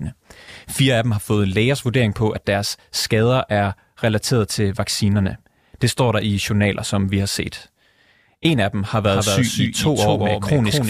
Fire af dem har fået lægers vurdering på, at deres skader er relateret til vaccinerne. Det står der i journaler, som vi har set. En af dem har været syg i to år med kronisk